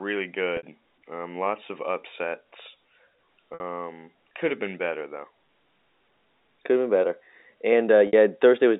really good. Um, lots of upsets. Um, could have been better though. Could have been better, and uh, yeah, Thursday was